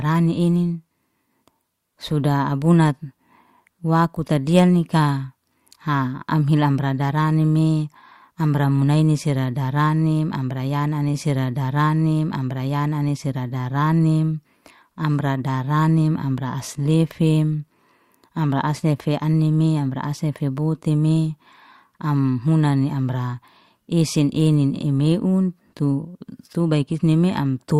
inin, sudah abunat waku tadiyanika, am hila am radarani me amra munaini siradaranim amra yanani siradarani, amra daranim amra asilefim, amra aslife anime, amra sife botume, am hunani amra isin inin emeun, tu- tubaikifme am